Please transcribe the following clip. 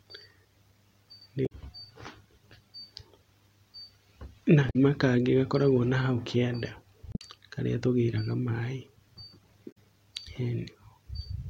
na gathima kangĩ gakoragwo nahau kĩanda , harĩa tũgĩraga maĩ. ĩni